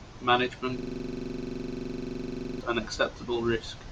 management an acceptable risk.